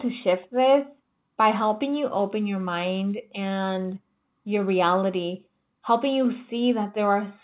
to shift this by helping you open your mind and your reality, helping you see that there are so